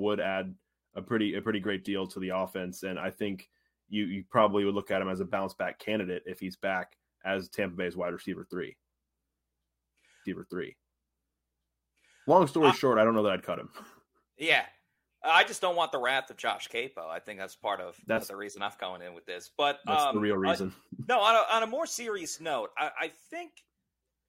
would add a pretty a pretty great deal to the offense, and I think you you probably would look at him as a bounce back candidate if he's back as Tampa Bay's wide receiver three. Long story uh, short, I don't know that I'd cut him. Yeah, I just don't want the wrath of Josh Queipo. I think that's part of that's uh, the reason I'm going in with this. But that's um, the real reason. no, on a, on a, more serious note, I, I think